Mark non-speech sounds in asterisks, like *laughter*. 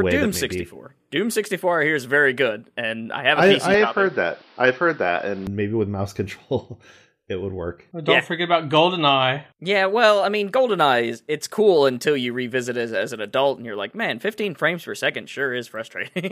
for Doom 64. Doom 64 I hear is very good, and I have a PC I, I have copy. heard that. I've heard that, and maybe with mouse *laughs* control. it would work. Oh, don't yeah. forget about GoldenEye. Yeah, well, I mean, GoldenEye is it's cool until you revisit it as, as an adult, and you're like, man, 15 frames per second sure is frustrating.